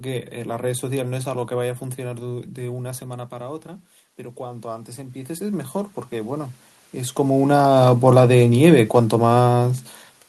que eh, las redes sociales no es algo que vaya a funcionar du- de una semana para otra, pero cuanto antes empieces es mejor, porque bueno, es como una bola de nieve. Cuanto más